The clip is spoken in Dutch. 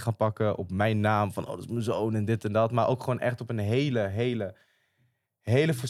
gaan pakken op mijn naam. Van, oh, dat is mijn zoon en dit en dat. Maar ook gewoon echt op een hele, hele, hele